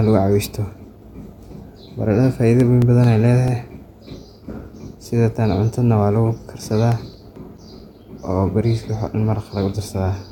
lagu caweesto cuntada ayaa lagu darsadaa sida maraqa camal.